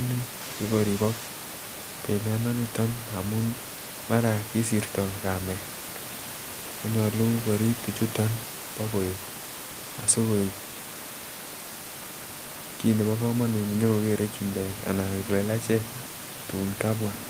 sikoribok beliondoniton amun mara kisirtok kamet konyolu korib bichuton bo koet asikoik kit nebo komonut nenyokokere chumbek anan kiplelachek tun kubwa.